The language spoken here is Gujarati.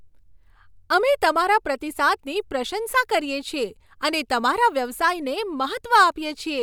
અમે તમારા પ્રતિસાદની પ્રશંસા કરીએ છીએ અને તમારા વ્યવસાયને મહત્ત્વ આપીએ છીએ.